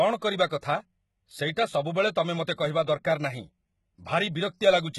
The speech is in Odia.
କ'ଣ କରିବା କଥା ସେଇଟା ସବୁବେଳେ ତମେ ମତେ କହିବା ଦରକାର ନାହିଁ । ଭାରି ବିରକ୍ତିଆ ଲାଗୁଚି ।